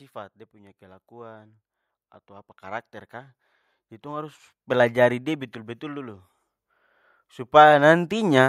sifat, de punya kelakuan atau apa karakter kah? Itu harus pelajari de betul-betul dulu supaya nantinya